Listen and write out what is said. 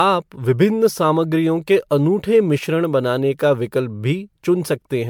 आप विभिन्न सामग्रियों के अनूठे मिश्रण बनाने का विकल्प भी चुन सकते